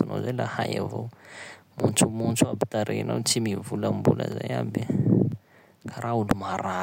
zay la hay avao, montsomontso aby tarehinao tsy mivolambola zay aby, karaha olo marary